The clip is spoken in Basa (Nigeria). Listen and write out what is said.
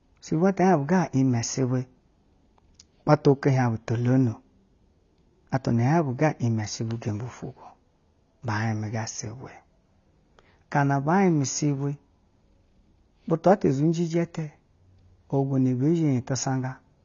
isebwe ata ehien bu go ɛma isebwe, atwa iko hien bu tohomo. Atwa na ihien bu gan ɛma isebwe gembi ufugwo waa ba ɛma isebwe, akana ba ɛma isebwe, butu atwa zunji ijate, ohigona bezhi un tisanga